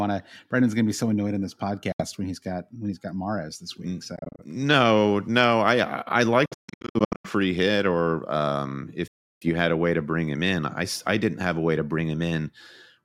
want to. Brendan's going to be so annoyed in this podcast when he's got when he's got Mahrez this week. So no, no, I I liked the move on a free hit, or um, if you had a way to bring him in. I I didn't have a way to bring him in